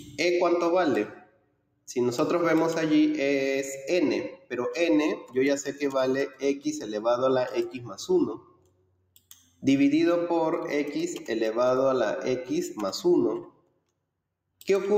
¿E cuánto vale? Si nosotros vemos allí e es n, pero n yo ya sé que vale x elevado a la x más 1 dividido por x elevado a la x más 1. ¿Qué